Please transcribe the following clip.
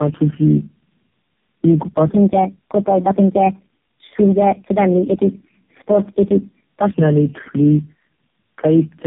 tufli, ugg botinka, qo‘pol botinka, suvga chidamli etik, sport etik, poshnali tufli, qayiqcha